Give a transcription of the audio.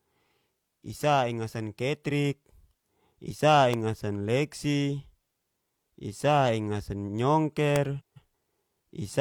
i'sa ni ngasan ketrik, i'sa ingasan leksi, i'sa ingsan leksi. i'sa ingasan nyongker, i's